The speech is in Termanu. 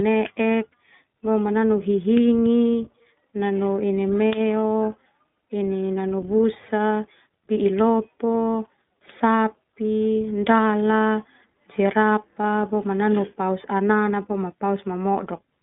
ne'ek, nanu hihingi, nano ini meo, ini nano busa, bi'i lopo, sapi, ndala, jerapah, boma nano paus anana no paus momodok.